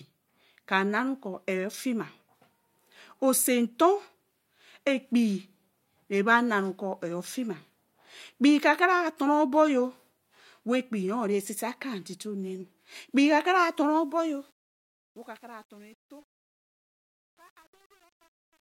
ka na kɔ ɛn-ofima ose-ntor ɛkpii ri-ba-na kɔ ɛn ofima ɛkpii ka-kara tor-rubor-yor we yoni ri sisi aka ntito ne-ul. ɛkpii ka-kara torubo-yor we kakara tor. ɛtoo oka ɛbo ɛwee woka